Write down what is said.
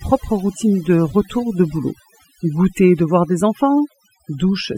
propre routine de retour de boulot. Goûter voir des enfants, douche